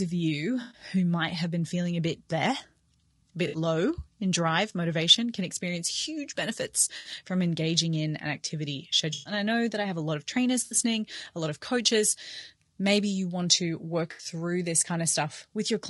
of you who might have been feeling a bit there, a bit low in drive, motivation, can experience huge benefits from engaging in an activity schedule. I know that I have a lot of trainers listening, a lot of coaches. Maybe you want to work through this kind of stuff with your